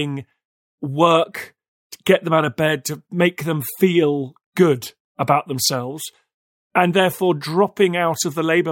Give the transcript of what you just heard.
work to get them out of bed, to make them feel good about themselves, and therefore dropping out of the labour